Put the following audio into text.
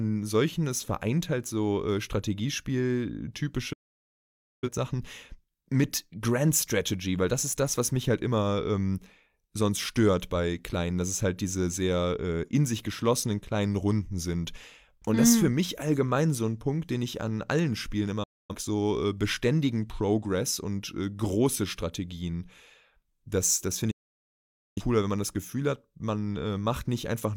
an solchen, es vereint halt so äh, Strategiespiel-typische Echtzeitsachen mit Grand Strategy, weil das ist das, was mich halt immer ähm, sonst stört bei kleinen, dass es halt diese sehr äh, in sich geschlossenen kleinen Runden sind. Und mhm. das ist mhm. für mich allgemein so ein Punkt, den ich an allen Spielen immer so äh, beständigen Progress und äh, große Strategien. Das, das finde cooler, wenn man das Gefühl hat, man äh, macht nicht einfach